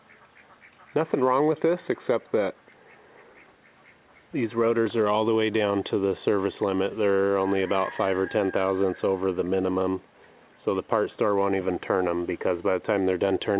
Nothing wrong with this except that these rotors are all the way down to the service limit. They're only about five or ten thousandths over the minimum. So the part store won't even turn them because by the time they're done turning